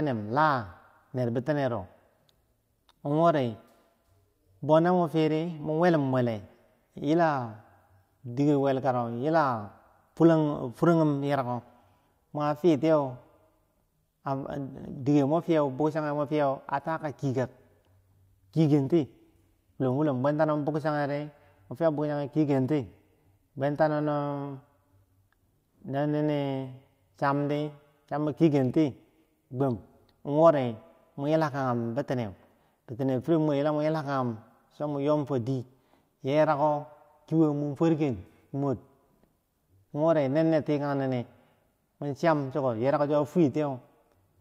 nyenek la ner bitiner wori baunamu firi, we lum- wele, diker welkako, yila forangum yeraku, diko muwa fitiuar bukchaye a taka kikak kwe- kenti wolom wolom bwentano, bukchayendi mu wa fiya bukchanyue kuiee kenti wolom wolom, bwenta no chamdi, kwe- kenti wolom wolom, bitineu mureu, mun yila ka ngum mur, wori nennee, tikang ne- na, mun chiyam chiko, yerako chiro fitiyeu.